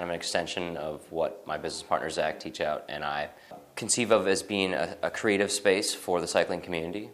of an extension of what my business partner Zack Teachout and I conceive of as being a, a creative space for the cycling community.